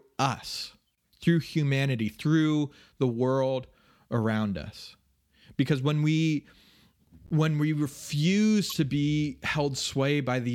us, through humanity, through the world around us. Because when we when we refuse to be held sway by these